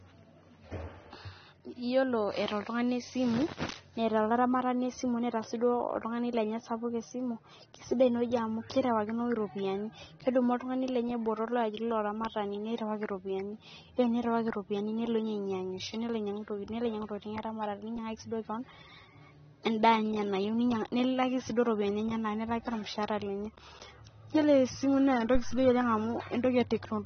Iyilo eata oltungani esimu, neata laramatani esimu, neeta sii duo oltungani lenye sapuk esimu, esidaii enaaji oleng amu kerawikino iropiyiani. Kedumu oltungani lenye botorr laaji loramatani nerawaki iropiyiani, iyolo tenirawaki iropiyiani nelo ninye ainyang'isho, nelo ainyang'u ntokitin, nelo ainyang'u ntokitin eramatare, neinyang'aki sii duo keon endaa enye nayeu, nilaaki sii duo iropiyiani enyena, nilaaki olmushaara lenye. Iyolo esimu naa entoki sidai oleng amu entoki e teknolojia